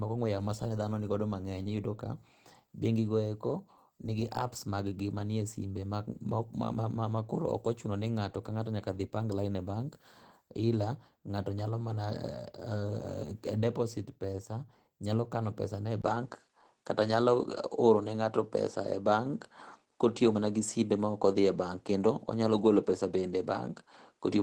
ma dhano ni go do sani mangeny i yudo ka bengi go e ko ni gi apps gi ma ni e simbe ma ok ochuno ngato ka ngato nyaka dhi pang line e bank ila ngato nyalo mana deposit pesa nyalo kano ne pesa ne e bank kata nyalo oro ne ngato pesa e bank ka otiyo mana gi simbe ma ok odhie bank kendo onyalo golo bende e bank ka otiyo